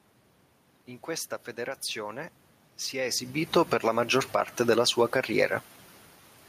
In questa federazione si è esibito per la maggior parte della sua carriera.